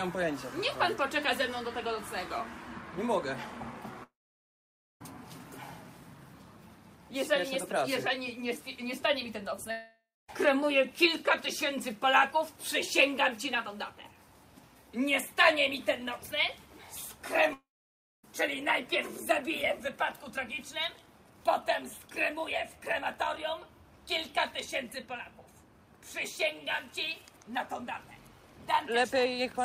mam pojęcia. Niech pan poczeka ze mną do tego nocnego. Nie mogę. Jeżeli, nie, jeżeli nie, nie, nie stanie mi ten nocny, skremuję kilka tysięcy Polaków, przysięgam ci na tą datę. Nie stanie mi ten nocny, skremuję! Czyli najpierw zabiję w wypadku tragicznym, potem skremuję w krematorium kilka tysięcy Polaków. Przysięgam ci na tą datę. Dantę Lepiej niech pani